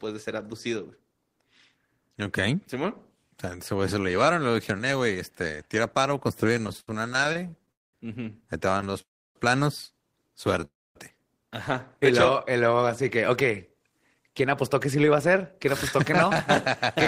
de ser abducido, güey. Ok. ¿Simón? O sea, se lo llevaron, luego dijeron, eh, güey, este, tira paro, construyenos una nave, los planos, suerte. Ajá. Y luego, y luego, así que, ok, ¿Quién apostó que sí lo iba a hacer? ¿Quién apostó que no? ¿Qué